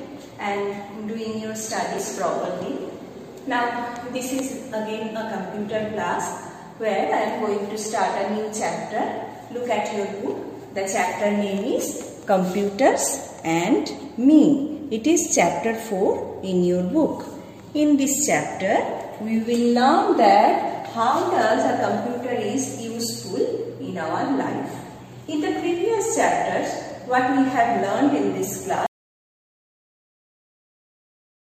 and doing your studies properly. Now this is again a computer class where I am going to start a new chapter. Look at your book. The chapter name is Computers and Me. It is chapter 4 in your book. In this chapter we will learn that how does a computer what we have learned in this class.